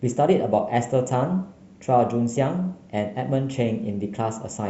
we studied about Esther Tan Chua Joon Siang and Edmund Cheng in the class assignment